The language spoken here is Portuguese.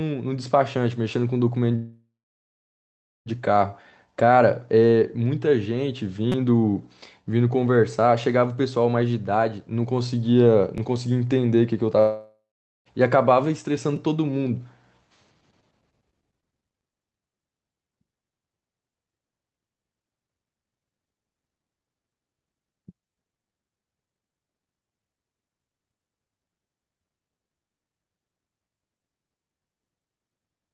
num, num despachante, mexendo com documento de carro. Cara, é muita gente vindo vindo conversar, chegava o pessoal mais de idade, não conseguia, não conseguia entender o que que eu tava e acabava estressando todo mundo.